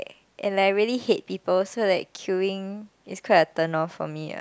and I really hate people so like queueing is quite a turn off for me ah